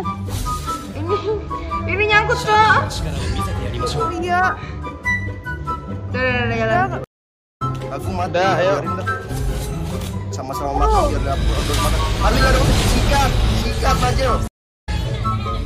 ini ini nyangkut kok oh iya jalan aku mada ayo sama-sama makan biar dapur outdoor makan paling ada sikat sikat aja